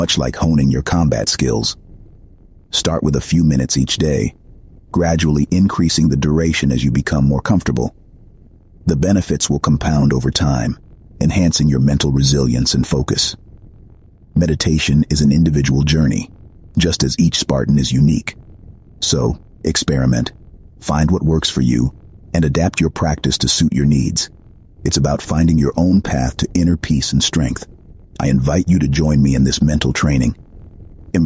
much like honing your combat skills. Start with a few minutes each day, gradually increasing the duration as you become more comfortable. The benefits will compound over time, enhancing your mental resilience and focus. Meditation is an individual journey, just as each Spartan is unique. So, experiment, find what works for you, and adapt your practice to suit your needs. It's about finding your own path to inner peace and strength. I invite you to join me in this mental training.